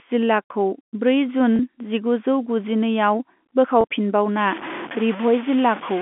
जिल्लाखौ ब्रै जून जिगुजौ गुजिनैआव बोखावफिनबावना री भ'ई जिल्लाखौ